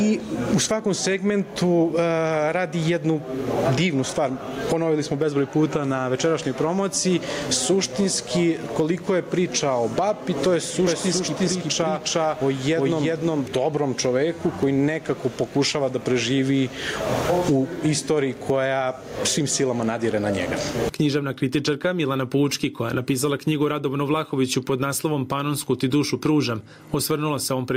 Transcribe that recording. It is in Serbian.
i u svakom segmentu radi jednu divnu stvar, ponovili smo bezbroj puta na večerašnjoj promociji, suštinski koliko je priča o Bapi, to je suštinski priča o jednom dobrom čoveku koji nekako pokušava da preživi u istoriji koja svim silama nadire na njega književna kritičarka Milana Pučki, koja je napisala knjigu Radovanu Vlahoviću pod naslovom Panonsku ti dušu pružam, osvrnula se ovom